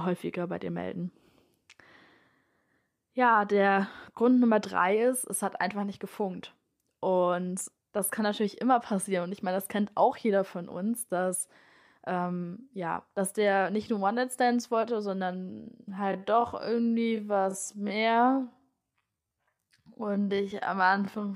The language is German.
häufiger bei dir melden. Ja, der Grund Nummer drei ist, es hat einfach nicht gefunkt. Und das kann natürlich immer passieren. Und ich meine, das kennt auch jeder von uns, dass ähm, ja, dass der nicht nur One-Night-Stands wollte, sondern halt doch irgendwie was mehr und ich am Anfang